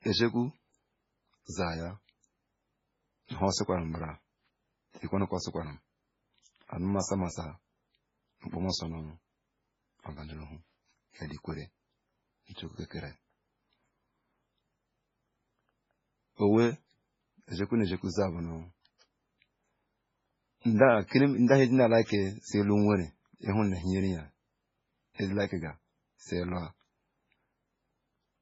Azekwu zaya nu ohan osi kwarum mbra iquanu ka osi quarum am mmasa ma sa mkpoma oso nu nu oga nu ruhun nu eli ikwerre chukika/ceral owe aze kwu nu aze kwu owe ndaham likiri nu enhen yenriyen so iloh